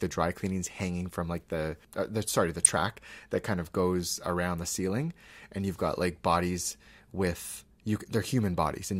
the dry cleanings hanging from like the, uh, the sorry the track that kind of goes around the ceiling, and you've got like bodies with you, they're human bodies and